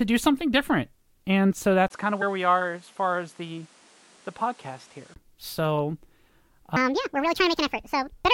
to do something different. And so that's kind of where we are as far as the the podcast here. So, um, yeah, we're really trying to make an effort. So better